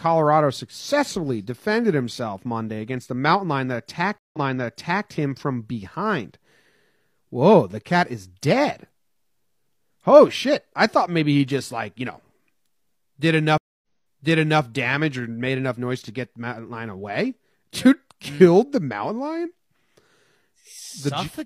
Colorado successfully defended himself Monday against a mountain lion that attacked him from behind. Whoa, the cat is dead. Oh shit! I thought maybe he just like you know did enough damage or made enough noise to get the mountain lion away. Dude hmm. killed the mountain lion. The